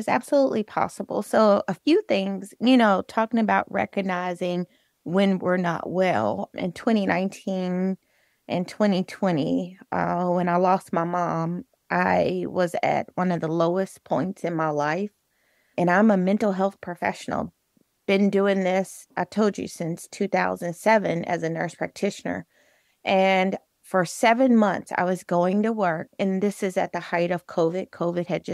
is absolutely possible. So a few things, you know, talking about recognizing when we're not well in 2019 and 2020, uh, when I lost my mom, I was at one of the lowest points in my life. And I'm a mental health professional. Been doing this, I told you, since 2007 as a nurse practitioner. And for seven months, I was going to work. And this is at the height of COVID. COVID had just